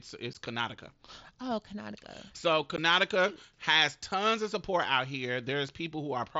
it's Kanautica. Oh, Kanautica. So Kanautica has tons of support out here. There's people who are